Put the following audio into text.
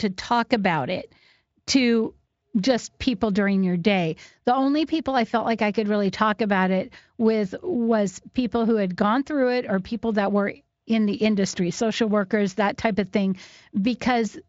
to talk about it to just people during your day. The only people I felt like I could really talk about it with was people who had gone through it or people that were in the industry, social workers, that type of thing, because